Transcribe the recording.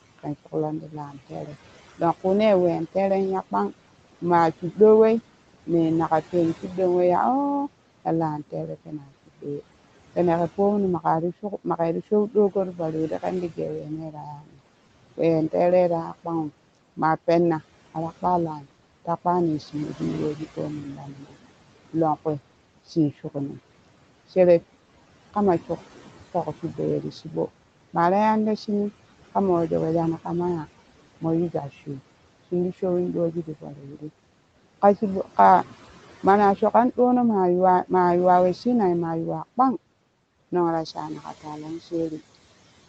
ken shuklong ti lantere longkune wenteren ya kpan maa shudɗo wei me naka pen shuddon wei a ooh ya lan tere pena shuddo wa pene ke poomon makeri show ɗoo gom ti poo riwiril kenti ge we no ta ya nim wen tere i taza kpanhim ma penna ara kpa laim ta kpani shii shimo yuwo ji pomun ta minai longkuui shii shukinim shereb kama suk koƙƙo shuɗɗowe ri chibo marazam tashuw kama weso wojani kamaya moo ju jwashui shindi showin ɗoji ti po riwirit ka chibo, kaa mana sho kara ɗono maa: maa yuwa we shiinai maa yuwa kpang nong ra shani ka twalan sherii